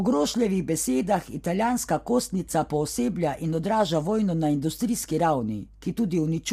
Grošljevih besedah italijanska kostnica pooseblja in odraža vojno na industrijski ravni, ki tudi uničuje